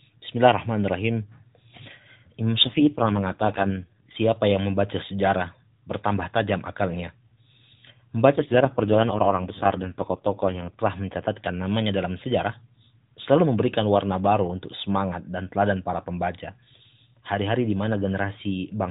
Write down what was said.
Bismillahirrahmanirrahim. Imam Syafi'i pernah mengatakan, siapa yang membaca sejarah bertambah tajam akalnya. Membaca sejarah perjalanan orang-orang besar dan tokoh-tokoh yang telah mencatatkan namanya dalam sejarah selalu memberikan warna baru untuk semangat dan teladan para pembaca. Hari-hari di mana generasi bangsa